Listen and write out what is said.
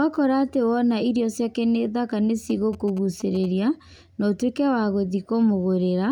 Ũgakora atĩ wona irio ciake nĩ thaka nĩ cigũkũgucĩrĩria na ũtuĩke wa gũthiĩ kũmũgũrĩra.